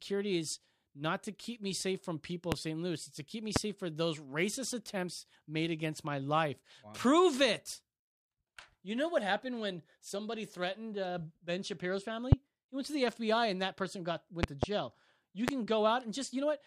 security is not to keep me safe from people of St. Louis, it's to keep me safe for those racist attempts made against my life. Wow. Prove it. You know what happened when somebody threatened uh, Ben Shapiro's family? He went to the FBI and that person got went to jail. You can go out and just, you know what?